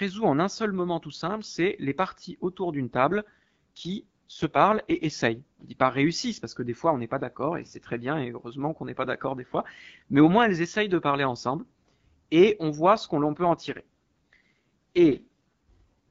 résout en un seul moment tout simple c'est les parties autour d'une table qui se parlent et essayent. On ne dit pas réussissent, parce que des fois on n'est pas d'accord, et c'est très bien, et heureusement qu'on n'est pas d'accord des fois, mais au moins elles essayent de parler ensemble, et on voit ce qu'on peut en tirer. Et